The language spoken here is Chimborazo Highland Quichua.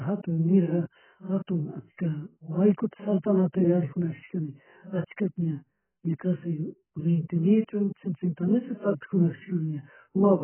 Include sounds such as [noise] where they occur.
jatun mirga [noise] jatun hachakata [noise] waykuta shatanata yuyarijunashka nin allka ña, ña casi vente metros, trenta mentro saltajunacashka ña, wawakuna